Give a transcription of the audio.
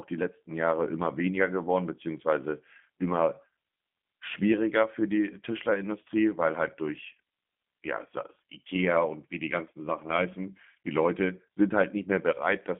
die letzten Jahre immer weniger geworden, beziehungsweise immer schwieriger für die Tischlerindustrie, weil halt durch ja, Ikea und wie die ganzen Sachen heißen, die Leute sind halt nicht mehr bereit, das